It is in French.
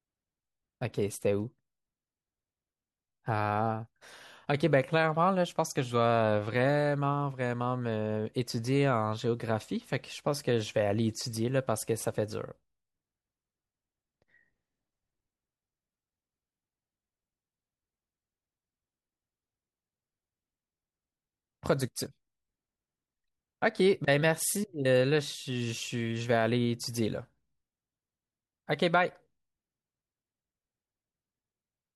Ok, c'était où? Ah. Ok, ben clairement, là, je pense que je dois vraiment, vraiment me étudier en géographie. Fait que je pense que je vais aller étudier, là, parce que ça fait dur. Productif. OK, ben merci. Euh, là, je, je, je vais aller étudier là. OK, bye.